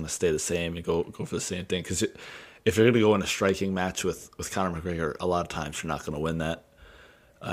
going to stay the same and go go for the same thing. Because if you're going to go in a striking match with with Conor McGregor, a lot of times you're not going to win that. I